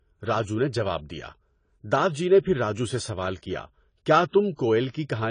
راجو نے جواب دیا۔ دادجی نے پھر راجو سے سوال کیا، کیا تم کوئل کی کہانی